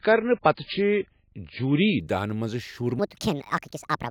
کرنہٕ پتہٕ چھِ جوٗرۍ دانہٕ منٛزٕ شوٗرمت کھٮ۪ن اکھ أکِس آپراوان۔